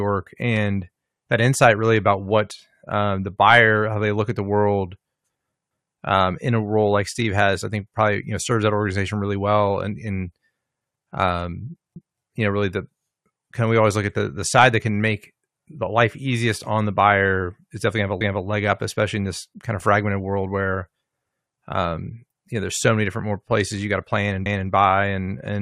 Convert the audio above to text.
York, and that insight really about what um, the buyer, how they look at the world, um, in a role like Steve has, I think probably you know serves that organization really well, and in um, you know really the kind we always look at the the side that can make the life easiest on the buyer is definitely have a leg up, especially in this kind of fragmented world where, um, you know, there's so many different more places you got to plan and buy and and